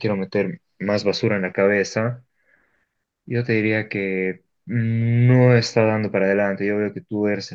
quiero meter más basura en la cabeza. Yo te diría que no está dando para adelante. Yo veo que tú eres